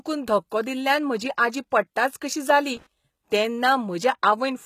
चुकून धक्को दिल्ल्यान म्हजी आजी पडटाच कशी जाली तेन्ना म्हजे आवयन